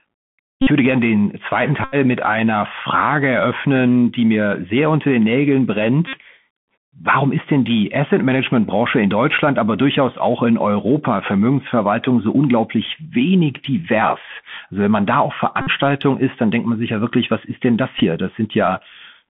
würde gerne den zweiten Teil mit einer Frage eröffnen, die mir sehr unter den Nägeln brennt. Warum ist denn die Asset Management Branche in Deutschland, aber durchaus auch in Europa Vermögensverwaltung so unglaublich wenig divers? Also wenn man da auf Veranstaltung ist, dann denkt man sich ja wirklich, was ist denn das hier? Das sind ja